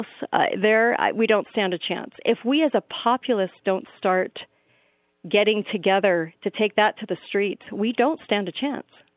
uh, there, I, we don't stand a chance. If we as a populace don't start getting together to take that to the streets, we don't stand a chance